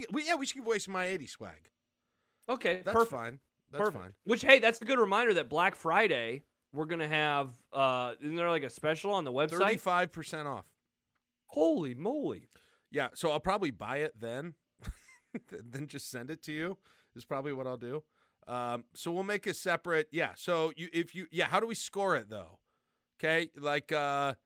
We, yeah, we should give away some my eighty swag. Okay, that's perfect. fine. That's perfect. fine. Which hey, that's a good reminder that Black Friday we're gonna have. uh Isn't there like a special on the website? Thirty five percent off. Holy moly! Yeah, so I'll probably buy it then, then just send it to you. Is probably what I'll do. Um, so we'll make a separate. Yeah. So you, if you, yeah. How do we score it though? Okay, like uh,